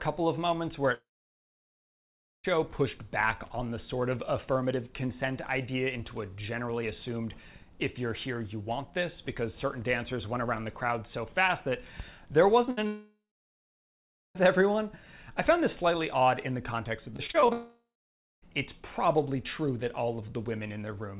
couple of moments where it show pushed back on the sort of affirmative consent idea into a generally assumed if you're here, you want this, because certain dancers went around the crowd so fast that there wasn't enough with everyone. I found this slightly odd in the context of the show, but it's probably true that all of the women in the room